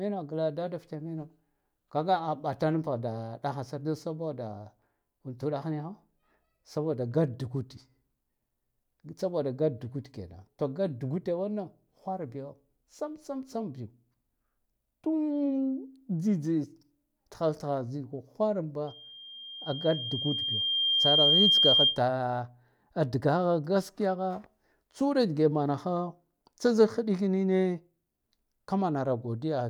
mena kaga a ɓata nafha da ɗaha sar da sa boda antuɗahe saboda gat dugut tsaboda gat dugud to gat dugude wanan hwar biyo sam sam bi tun tsitsanda thal thal zigo hwara ba gat dugud biyo tsara hitsgaha ta dgaha gaskiyaha tsa uda digema naha tsa zik hɗikinine kamanara godiya ha